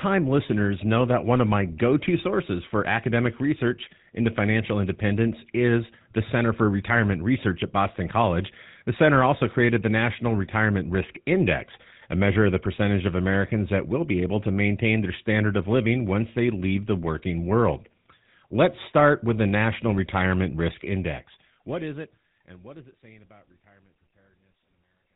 listeners know that one of my go to sources for academic research into financial independence is the Center for Retirement Research at Boston College. The center also created the National Retirement Risk Index, a measure of the percentage of Americans that will be able to maintain their standard of living once they leave the working world. Let's start with the National Retirement Risk Index. What is it, and what is it saying about retirement preparedness in America